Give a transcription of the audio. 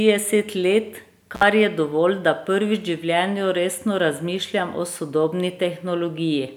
let, kar je dovolj, da prvič v življenju resno razmišljam o sodobni tehnologiji.